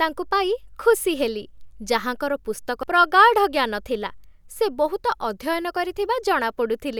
ପାଇ ଖୁସି ହେଲି, ଯାହାଙ୍କର ପୁସ୍ତକ ପ୍ରଗାଢ଼ ଜ୍ଞାନ ଥିଲା। ସେ ବହୁତ ଅଧ୍ୟୟନ କରିଥିବା ଜଣାପଡ଼ୁଥିଲେ।